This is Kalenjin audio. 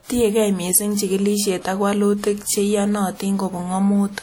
Tiekei missing jikilisiet ak walutik che iyonotin kobun ng'omutik